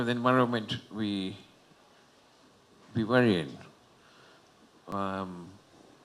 of the environment we, we were in. Um,